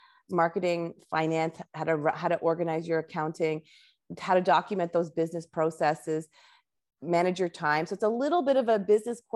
marketing finance how to how to organize your accounting how to document those business processes manage your time so it's a little bit of a business